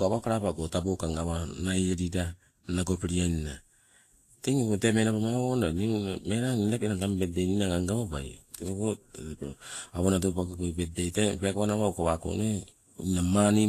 awa kalapago tabokang awa naielila nagopeliainna. Teng opong tee menabama awa owandawe ni lapi melang ngang bet dei lapi ninang aang gawabai tewago awo nadoi pagagoi tee peekawa nawa ukawako nee, ninang maani